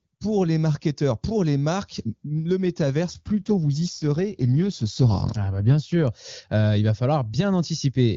pour les marketeurs, pour les marques, le métaverse, plus tôt vous y serez et mieux ce sera. Ah bah bien sûr, euh, il va falloir bien anticiper.